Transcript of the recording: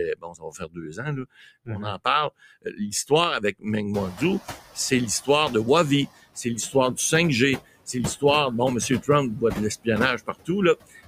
de bon, ça va faire deux ans. Là, On mhm. en parle. Euh, l'histoire avec Meng Wanzhou, c'est l'histoire de Huawei, c'est l'histoire du 5G, c'est l'histoire. Bon, M. Trump voit de l'espionnage partout. Là.